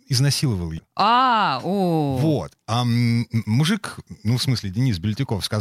изнасиловал А, о. Вот. А мужик, ну, в смысле, Денис Бельтяков сказал,